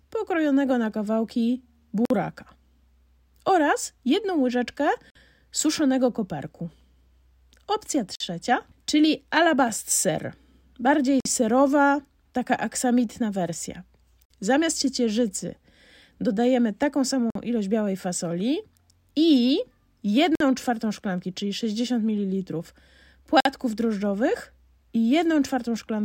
pokrojonego na kawałki buraka oraz jedną łyżeczkę suszonego koperku. Opcja trzecia, czyli alabast ser, bardziej serowa, taka aksamitna wersja. Zamiast ciecierzycy dodajemy taką samą ilość białej fasoli i jedną czwartą szklanki, czyli 60 ml płatków drożdżowych i jedną czwartą